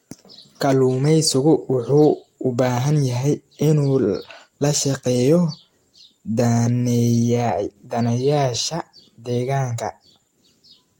Kalluumeysigu wuxuu u baahan yahay inuu la shaqeeyo daneeyayaasha deegaanka.